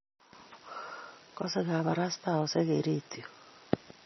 kosei kabarastaosiek eng' redioit